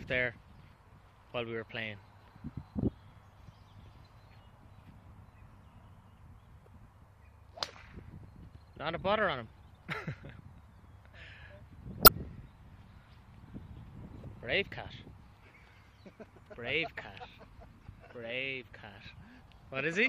there while we were playing. Not a butter on him. Brave cat. Brave cat. Brave cat. What is he?